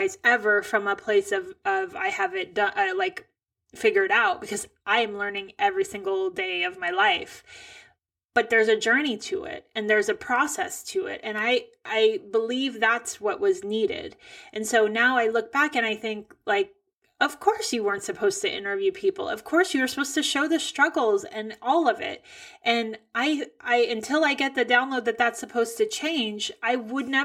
guys ever from a place of, of I have it done uh, like figured out because I am learning every single day of my life but there's a journey to it and there's a process to it and i i believe that's what was needed and so now i look back and i think like of course, you weren't supposed to interview people. Of course, you were supposed to show the struggles and all of it. And I, I, until I get the download that that's supposed to change, I would